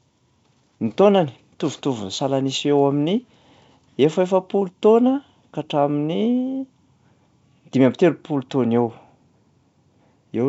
Ny taonany mitovitovy ny salanisa eo amin'ny efaefapolo taona ka hatramin'ny dimy amby telopolo taona eo, eo